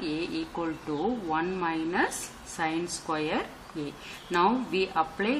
a equal to 1 minus sine square a a now we apply